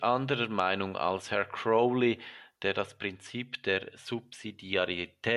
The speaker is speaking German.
anderer Meinung als Herr Crowley, der das Prinzip der Subsidiarität